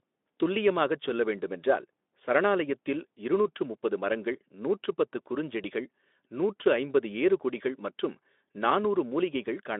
துல்லியமாகச் சொல்லவேண்டும் என்றால், சரணாலயத்தில் இருநூற்று முப்பது மரங்கள், நூற்று பத்து குறுஞ்செடிகள், நூற்று ஐம்பது ஏறுகொடிகள் மற்றும் நானூறு மூலிகைகள்